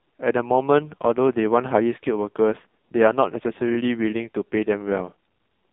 at the moment although they want highly skilled workers they are not necessarily willing to pay them well